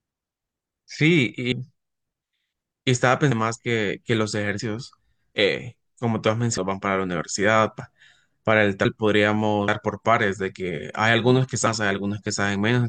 Sí, y, y Y estaba pensando además que, que los ejercicios, eh, como tú has mencionado, van para la universidad, para, para el podríamos revisar por pares de que hay algunos que saben más, hay algunos que saben menos,